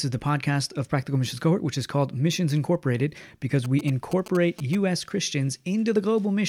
is the podcast of Practical Missions Cohort, which is called Missions Incorporated because we incorporate U.S. Christians into the global